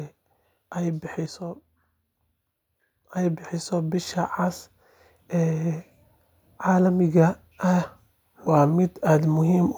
ee bixiso bisha cas ee calamiga ah waa miid aad muhiim